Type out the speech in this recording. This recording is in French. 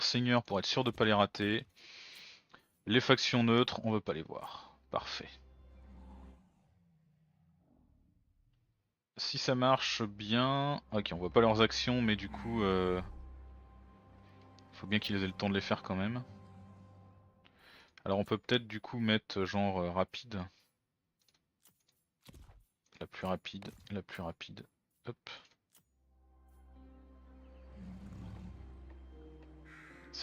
seigneur pour être sûr de pas les rater. Les factions neutres, on veut pas les voir. Parfait. si ça marche bien... Ok, on voit pas leurs actions, mais du coup... Euh... Faut bien qu'ils aient le temps de les faire quand même. Alors on peut peut-être du coup mettre euh, genre euh, rapide. La plus rapide, la plus rapide. Hop. Ça